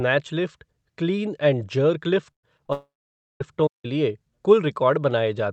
snatch lift, clean and jerk lift लिफ़्टों लिए कुल record बनाए